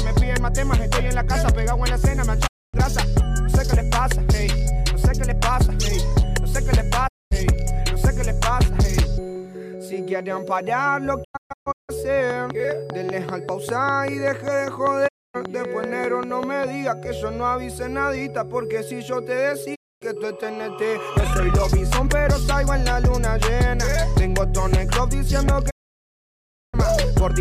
me piden más temas, estoy en la casa, pegado en la cena, me chavo grasa. No sé qué les pasa, hey, no sé qué les pasa, hey. quieren parar lo que ahora voy a hacer. Denle al pausa y deje de joder. Después enero no me digas que yo no avise nadita. Porque si yo te decía que tú es TNT, No soy lobizón pero salgo en la luna llena. Tengo Tony Club diciendo que Gordito